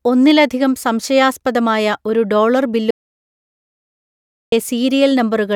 ഒന്നിലധികം സംശയാസ്പദമായ ഒരുഡോളർ ബില്ലുകൾ സീരിയൽ നമ്പറുകൾ